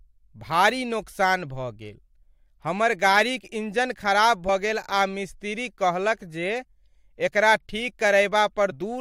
भारी नोकसान भऽ गेल। हमर गाड़ीक इंजन खराब भऽ गेल आ मिस्तिरी कहलक जे एकरा ठीक करयबा पर दू